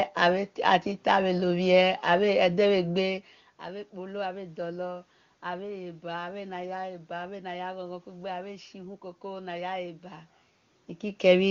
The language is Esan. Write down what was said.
oh ko lobhie edegbe akpolo adolo abhe-le-bu ikike bhi